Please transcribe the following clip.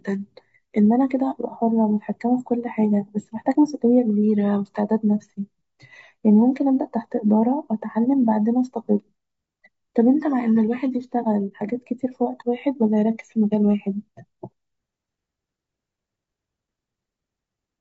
جدا إن أنا كده هبقى حرة ومتحكمة في كل حاجة بس محتاجة مسؤولية كبيرة واستعداد نفسي يعني ممكن أبدأ تحت إدارة وأتعلم بعدين أستقل طب أنت مع إن الواحد يشتغل حاجات كتير في وقت واحد ولا يركز في مجال واحد؟